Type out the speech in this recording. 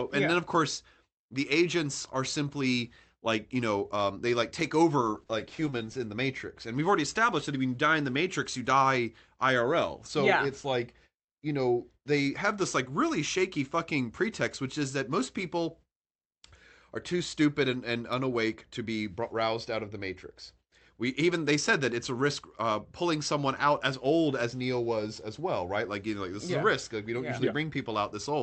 And yeah. then of course the agents are simply like, you know, um, they like take over like humans in the Matrix. And we've already established that if you die in the Matrix, you die IRL. So yeah. it's like, you know, they have this like really shaky fucking pretext, which is that most people are too stupid and, and unawake to be roused out of the Matrix we even they said that it's a risk uh, pulling someone out as old as Neo was as well, right? Like you know, like this is yeah. a risk. Like we don't yeah. usually yeah. bring people out this